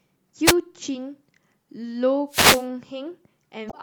You Jin Loh Kok Heng and